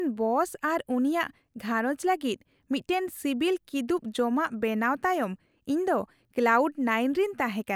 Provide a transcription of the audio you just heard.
ᱵᱚᱥ ᱟᱨ ᱩᱱᱤᱭᱟᱜ ᱜᱷᱟᱸᱨᱚᱡᱽ ᱞᱟᱹᱜᱤᱫ ᱢᱤᱫᱴᱟᱝ ᱥᱤᱵᱤᱞ ᱠᱤᱫᱩᱵᱽ ᱡᱚᱢᱟᱜ ᱵᱮᱱᱟᱣ ᱛᱟᱭᱚᱢ ᱤᱧᱫᱚ ᱠᱞᱟᱣᱩᱰ ᱱᱟᱭᱤᱱ ᱨᱤᱧ ᱛᱟᱦᱮᱸ